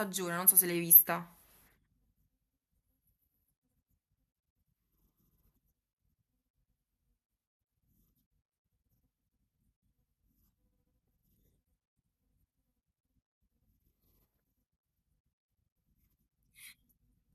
stagione, non so se l'hai vista.